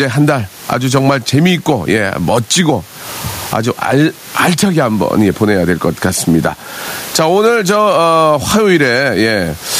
한 달 아주 정말 재미있고, 예, 멋지고 아주 알, 알차게 한번 예, 보내야 될 것 같습니다. 자, 오늘 저, 어, 화요일에, 예,